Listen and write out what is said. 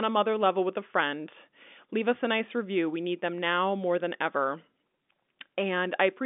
a mother level with a friend. Leave us a nice review. We need them now more than ever. And I